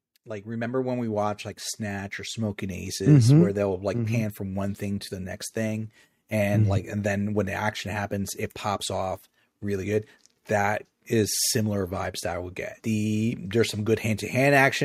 like remember when we watched like Snatch or Smoking Aces mm-hmm. where they'll like mm-hmm. pan from one thing to the next thing and mm-hmm. like and then when the action happens it pops off really good. That is similar vibes that I would get. The there's some good hand to hand action,